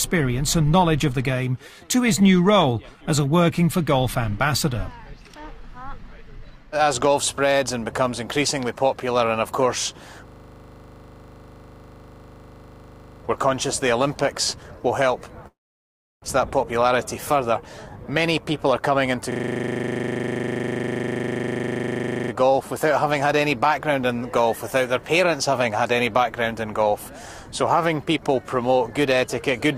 experience and knowledge of the game to his new role as a working for golf ambassador. As golf spreads and becomes increasingly popular, and of course, we're conscious the Olympics will help that popularity further, many people are coming into golf without having had any background in golf, without their parents having had any background in golf. So having people promote good etiquette, good